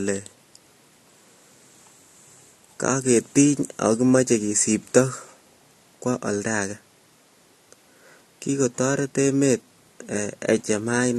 kole kaketiny ago kimoche kisipto kwo olda age kigotoret emet HMI